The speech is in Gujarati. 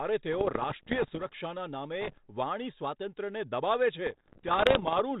જ્યારે તેઓ રાષ્ટ્રીય સુરક્ષાના નામે વાણી સ્વાતંત્ર્યને દબાવે છે ત્યારે મારું